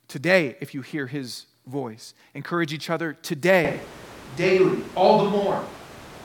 today, if you hear his voice, encourage each other today, daily, all the more.